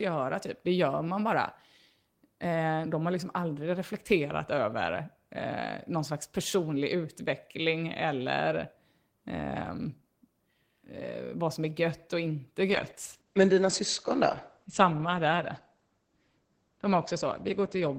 göra typ? Det gör man bara. Eh, de har liksom aldrig reflekterat över eh, någon slags personlig utveckling eller eh, eh, vad som är gött och inte gött. Men dina syskon då? Samma där. De har också så, vi går till